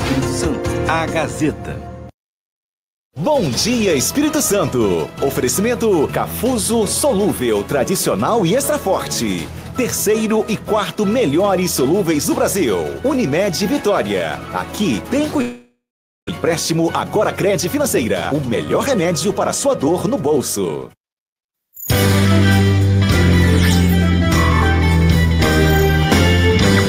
Espírito Santo, a Gazeta. Bom dia, Espírito Santo! Oferecimento Cafuso Solúvel, tradicional e extra forte. Terceiro e quarto melhores solúveis do Brasil. Unimed Vitória. Aqui tem empréstimo agora Crédito Financeira. O melhor remédio para sua dor no bolso.